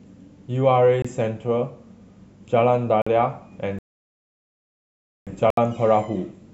U R A Centre Jalan Daliah and Jalan Perahu